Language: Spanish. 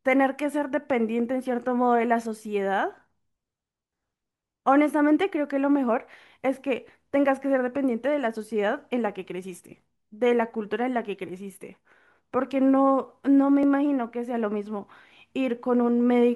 tener que ser dependiente en cierto modo de la sociedad, Honestamente, creo que lo mejor es que tengas que ser dependiente de la sociedad en la que creciste, de la cultura en la que creciste, porque no, no me imagino que sea lo mismo ir con un médico